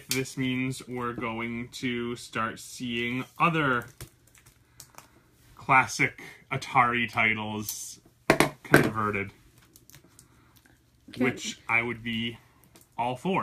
this means we're going to start seeing other classic Atari titles converted. Okay. Which I would be all for.